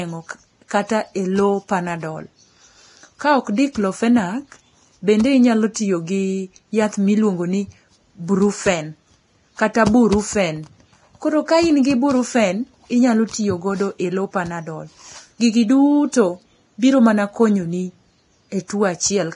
geng'o kata lo panadol, ka ok diklofenak bende inyalo tiyo gi yath mi iluongo ni brufen kata burufen inya tiyo go e lo panadol. Gigi duto biro mana konyo ni e two achiel